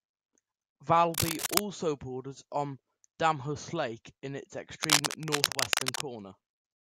Valby also borders on Damhus Lake in its extreme north-western corner.